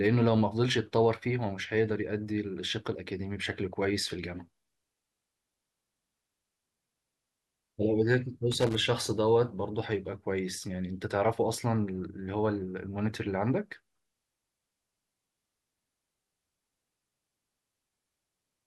لأنه لو ما فضلش يتطور فيه هو مش هيقدر يأدي الشق الأكاديمي بشكل كويس في الجامعة ولو قدرت توصل للشخص دوت برضه هيبقى كويس يعني أنت تعرفه أصلا اللي هو المونيتور اللي عندك